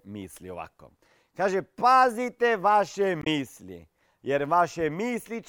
misli ovako. Kaže, pazite vaše misli, jer vaše misli